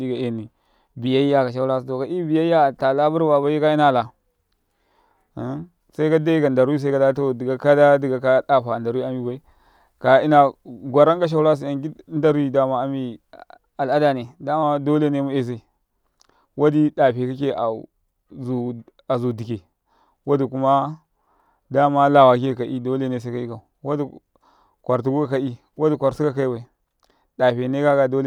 i kaeni biyayya ka kina kasu to ka'yu biyayya atala burba bayye ka ina ala seka ɗ aika n ɗ arui seka ɗ a to ɗ ika ka ɗ a to ɗ ikaka ɗ afa n ɗ arui ami bai ka ɗ afa gwaram ka kinan kasu, gi ɗ ndarui ɗ ama al'a ɗ ane dama dolene mu'yaise wa ɗ i ɗ afe kau azu ɗ ike wa ɗ i kuma ɗ ama lawaka ke kakai ɗ dolene seka ikau wa ɗ i kwartuku kakai. wa ɗ i kwarsu kakaibai ɗ afene kakaya ɗ